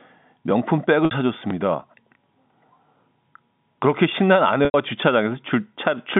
명품 백을 사줬습니다. 그렇게 신난 아내와 주차장에서 출차,